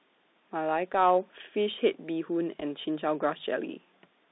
Ma Lai Gao Fish Head Bee Hoon and Chin Chow Grass Jelly